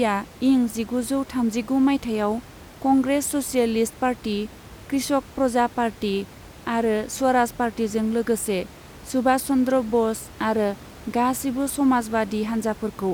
इं जिगुजौ थामजिगु माइथायाव Congress socialist party, Krishak Praja party आरो स्वराज पार्टीजों लोगोसे सुभाष चन्द्र ब'स आरो गासिबो समाजवादि हान्जाफोरखौ